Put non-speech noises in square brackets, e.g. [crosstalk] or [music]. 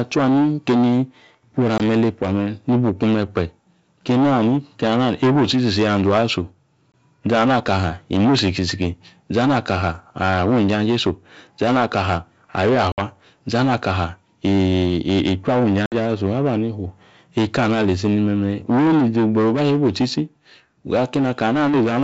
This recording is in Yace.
atsua ni keni puo oru ame̱ lepua me̱ nibu kume̱ kpe [hesitation] eba otsitsi isi nianza aso. Izina ka ha imu sikisiki, izina ka ha awi njanje so, izina kana ka ha awiafa. Izana ka ha [hesitation] ichwi awa injanje aso. Naba ka ha fuo ekani aliisi me̱me̱ woyi nizi gbra oba heba otsitsi, akeni aka ha nani izina